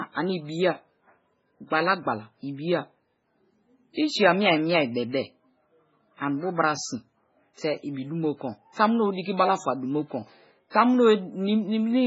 ani̱ ibiya gbala-gbala ibiya. I̱ si̱ye̱ ami̱e̱be̱be̱-e̱ ani̱bo̱ barasin te̱ ibidumo ko̱n. Tamunobe̱ dikibalafa du̱mo̱ ko̱n. Tamuno̱be̱ ni̱mi̱